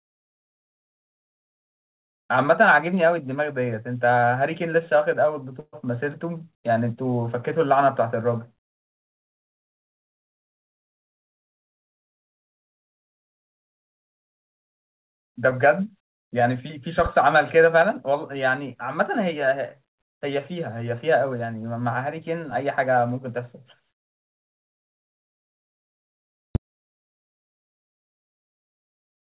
عامه عاجبني قوي الدماغ ديت انت هاري كين لسه واخد اول بطوله في مسيرته يعني انتوا فكيتوا اللعنه بتاعت الراجل ده بجد يعني في في شخص عمل كده فعلا والله يعني عامة هي هي فيها هي فيها قوي يعني مع هاري كين اي حاجة ممكن تحصل